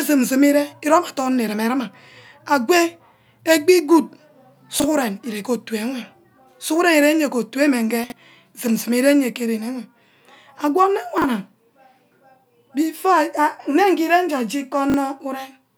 zoom zoom íre íroma don mí rímeríma akwe ebi good sughurene nní reme ke otu ewe sughurene ure ke etu ewe may ge zoom zoom irene ke ren ewe ago enewana before nne ngirear icha gágíke onor ure